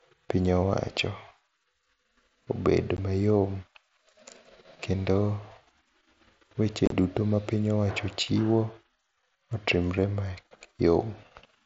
piny owacho obed mayom kendo weche duto mapiny owacho chiwo otimre mayom.